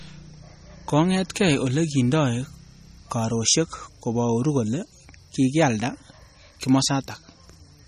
Kongetkei olekindoi karoshek kobouru kole kikealda kimosatak.